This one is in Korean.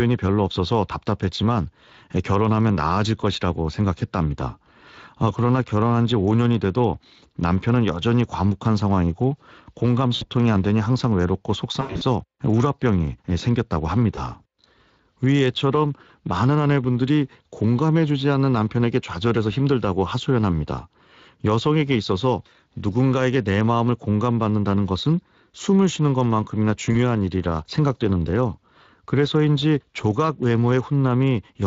표현이 별로 없어서 답답했지만 결혼하면 나아질 것이라고 생각했답니다. 어, 그러나 결혼한 지 5년이 돼도 남편은 여전히 과묵한 상황이고 공감 소통이 안 되니 항상 외롭고 속상해서 우라병이 생겼다고 합니다. 위 애처럼 많은 아내분들이 공감해주지 않는 남편에게 좌절해서 힘들다고 하소연합니다. 여성에게 있어서 누군가에게 내 마음을 공감받는다는 것은 숨을 쉬는 것만큼이나 중요한 일이라 생각되는데요. 그래서인지 조각 외모의 훈남이